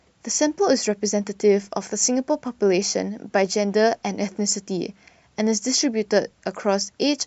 the sample is representative of the Singapore population by gender and ethnicity and is distributed across age